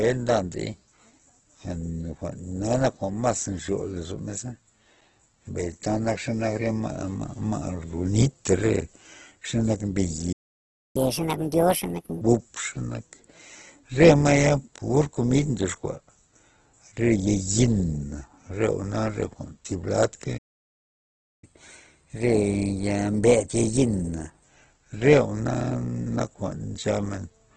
nday jwa'na jwa'n mas nryo lozomen za mbay ta xe nak ma'-ma' ro nit re xe nak mbe ye xenak mdyuxa xenak mbup, re ma'ya pur komid ndyoxkua re yayina re jwa'na re thib lad key re ya mbed yayina re jwa'na nak jwa'n nchamen